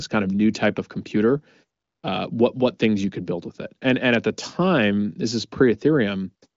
kind of new type of computer. Uh, what what things you could build with it, and and at the time, this is pre Ethereum.